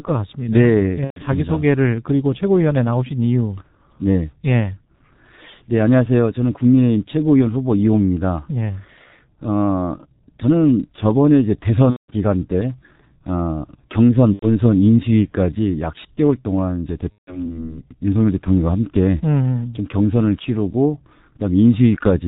것 같습니다. 네, 자기 소개를 그리고 최고위원에 나오신 이유. 네. 예. 네, 안녕하세요. 저는 국민의힘 최고위원 후보 이용입니다. 예. 어, 저는 저번에 이제 대선 기간 때 어, 경선, 본선, 인수위까지 약 10개월 동안 이제 대통령인 윤석열 대통령과 함께 음. 좀 경선을 치르고 그다음에 인수위까지